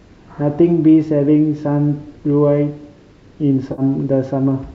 nothing beats having Shan Rui in some the summer